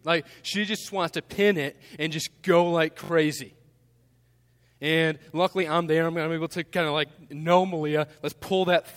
Like, she just wants to pin it and just go like crazy. And luckily, I'm there. I'm, I'm able to kind of like know Malia. Let's pull that